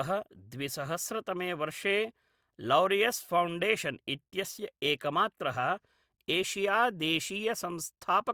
द्विसहस्रतमे वर्षे Laureus foundation इत्यस्य एकमात्रः एशियादेशीयसंस्थापकसदस्यः